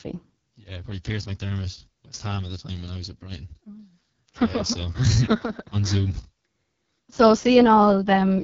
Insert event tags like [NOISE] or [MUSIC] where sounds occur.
Yeah, probably Pierce McDermott, West Ham at the time when I was with Brian. Oh. Yeah, so [LAUGHS] on Zoom. So seeing all them